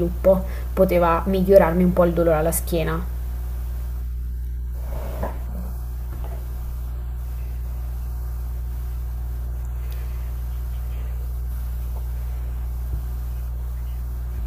sviluppo, poteva migliorarmi un po' il dolore alla schiena.